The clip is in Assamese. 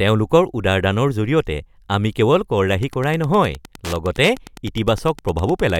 তেওঁলোকৰ উদাৰ দানৰ জৰিয়তে আমি কেৱল কৰ ৰাহি কৰাই নহয় লগতে ইতিবাচক প্ৰভাৱো